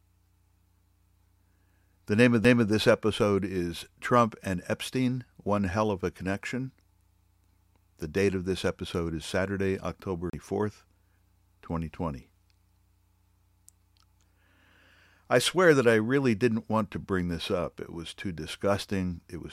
The name of this episode is Trump and Epstein One Hell of a Connection. The date of this episode is Saturday, October 24th, 2020. I swear that I really didn't want to bring this up. It was too disgusting. It was